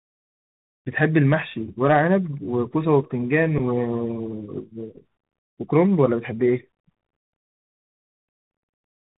بتحب المحشي ورق عنب وكوسة وبتنجان و... و- وكرنب ولا بتحب ايه؟